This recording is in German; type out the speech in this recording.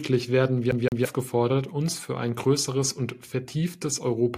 werden wir aufgefordert, uns für ein größeres und vertieftes Europa